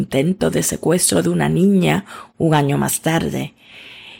intento de secuestro de una niña un año más tarde